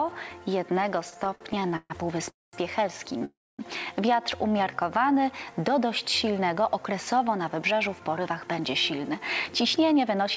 1 stopnia na Półwyspie Helskim. Wiatr umiarkowany do dość silnego, okresowo na wybrzeżu w porywach będzie silny. Ciśnienie wynosi